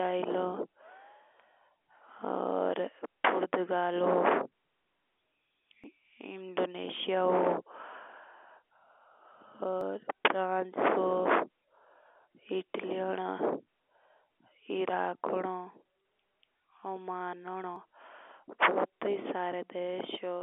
Indonesia, Iraq, Oman, बहुत सारे सारे देस।